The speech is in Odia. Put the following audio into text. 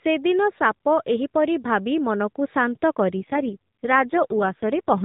ସେଦିନ ସାପ ଏହିପରି ଭାବି ମନକୁ ଶାନ୍ତ କରି ସାରି ରାଜଉଆସରେ